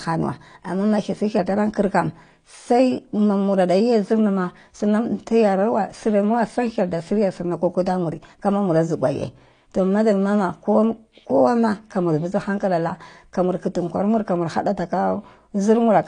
haniwa ama mahi hya tara nkir kam, sai mumura ye zirnima sunam tu yararwa sirinwə sai hyel ta shiya sini kwə kutamuri kama muma zugwaiye, toh madar mama ko kowa ma kamur vzi hankala kamur ƙiti kwaermur kamur haɗata aka nzirmur